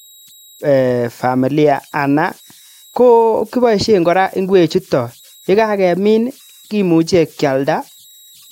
familia anan koboisie kora ngwekchutok , yekakemin kimuche kialda